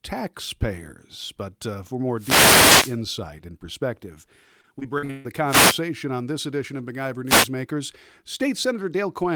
taxpayers. But uh, for more detailed insight and perspective, we bring into the conversation on this edition of MacIver Newsmakers State Senator Dale Kooyenga